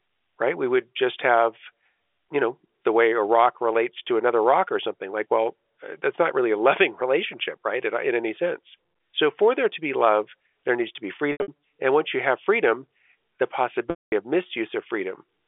right? We would just have, you know, the way a rock relates to another rock or something. Like, well, uh, that's not really a loving relationship, right? In, in any sense. So, for there to be love, there needs to be freedom. And once you have freedom, the possibility of misuse of freedom